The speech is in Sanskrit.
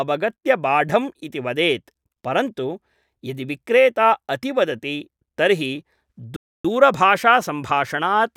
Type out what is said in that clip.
अवगत्य बाढम् इति वदेत्, परन्तु यदि विक्रेता अतिवदति तर्हि दूरभाषासम्भाषणात्